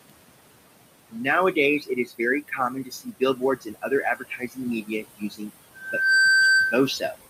Nowadays it is very common to see billboards and other advertising media using "voseo".